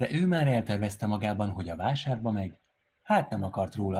De ő már eltervezte magában, hogy a vásárba megy, hát nem akart róla